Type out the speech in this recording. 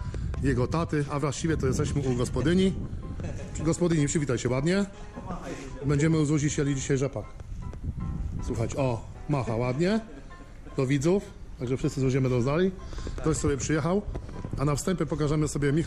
jego taty, a właściwie to jesteśmy u gospodyni. Gospodyni, przywitaj się ładnie. Będziemy u dzisiaj rzepak. Słuchajcie, o, macha ładnie do widzów, także wszyscy Zuzie do znali. Ktoś sobie przyjechał, a na wstępie pokażemy sobie, Michał